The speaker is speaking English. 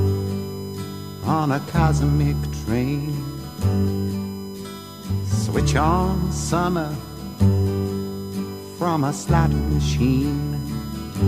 on a cosmic train. Switch on summer from a slot machine.